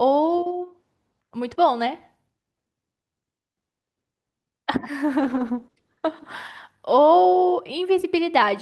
ou muito bom, né? Ou invisibilidade,